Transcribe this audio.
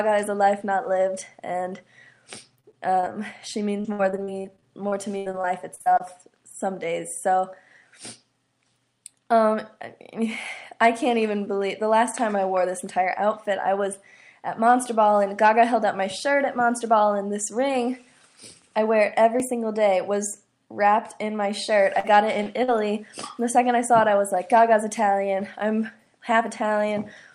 Gaga is a life not lived, and um, she means more than me, more to me than life itself. Some days, so um, I, can't even believe the last time I wore this entire outfit. I was at Monster Ball, and Gaga held out my shirt at Monster Ball, and this ring I wear it every single day. It was wrapped in my shirt. I got it in Italy. the second I saw it, I was like, Gaga's Italian. I'm half Italian.